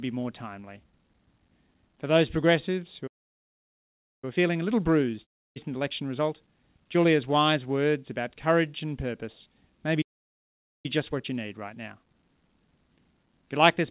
be more timely. For those progressives who are feeling a little bruised recent election result, Julia's wise words about courage and purpose may be just what you need right now. If you like this